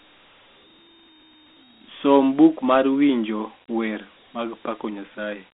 som buk mar winjo mar wer mag pako nyasaye